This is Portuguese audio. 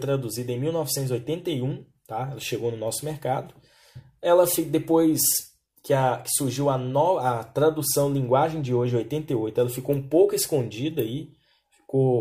traduzida em 1981, tá? Ela chegou no nosso mercado. Ela depois que, a, que surgiu a, no, a tradução linguagem de hoje 88, ela ficou um pouco escondida aí, ficou